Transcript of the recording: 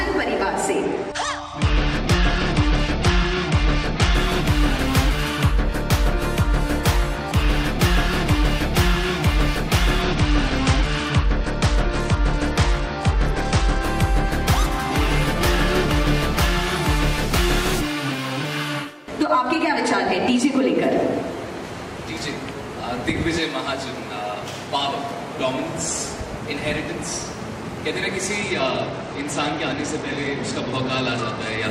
परिवार से तो आपके क्या विचार है डीजे को लेकर DJ Digvijay Mahajan power dominance inheritance कहते ना किसी uh, इंसान के आने से पहले उसका भौकाल आ जाता है या